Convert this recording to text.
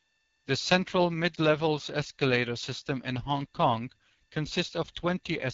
The Central-Midlevels escalator system in Hong Kong consists of twenty